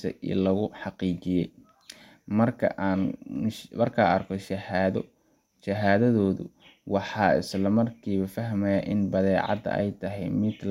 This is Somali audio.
ee lugu xaqiijiye marka an arko shahadadoodu waxan isla markiiba fahmaya in badeecada ay tahay mid